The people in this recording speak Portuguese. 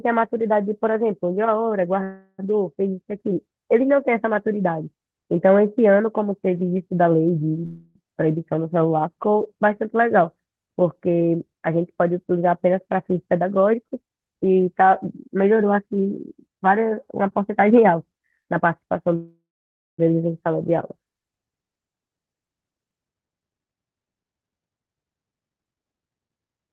tem a maturidade de, por exemplo, olhou a obra, guardou, fez isso aqui. Eles não têm essa maturidade. Então, esse ano, como teve isso da lei de proibição do celular, ficou bastante legal, porque a gente pode utilizar apenas para fins pedagógicos e tá, melhorou, assim, várias, uma porcentagem alta na participação deles em sala de aula.